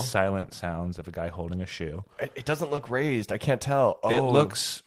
silent sounds of a guy holding a shoe, it, it doesn't look raised. I can't tell. Oh. It looks